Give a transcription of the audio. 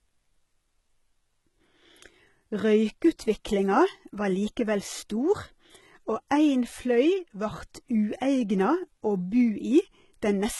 Røykutviklinga var likevel stor, og ein fløy vart ueigna å bu i den